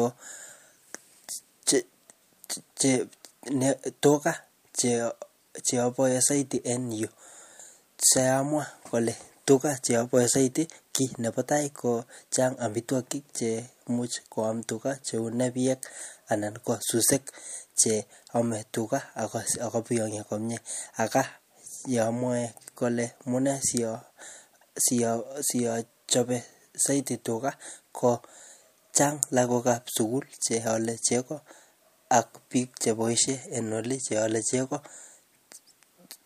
che che ne tuga che che abae zaidi en yuu. Siamwaa kole tuga che abae zaidi kiy nebo tai ko chang amitwogik chemuch koam tuga cheu nepyek anan ko suswek che ame tuga ako-akobiyongyo komyee. Aka yeamwa kole amunee siyo-siyo-siyochame saidi tuga, ko chang' lagok ap sukul che ale chego ak biik che boisie eng oli che ale chego.